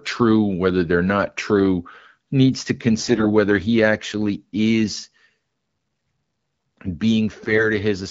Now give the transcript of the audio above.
true, whether they're not true, needs to consider whether he actually is being fair to his